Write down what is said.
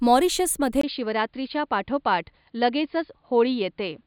मॉरिशसमध्ये शिवरात्रीच्या पाठोपाठ लगेचच होळी येते.